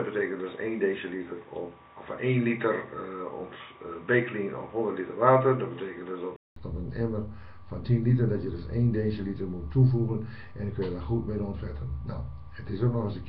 betekent dus 1 deciliter op van 1 liter uh, eh, op of 100 eh, liter water. Dat betekent dus op, op een emmer van 10 liter dat je dus 1 deciliter moet toevoegen en dan kun je daar goed mee ontvetten. Nou, het is ook nog eens een